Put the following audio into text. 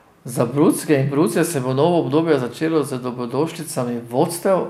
Za brucke in bruce se bo novo obdobje začelo z dobrodošlicami vodstev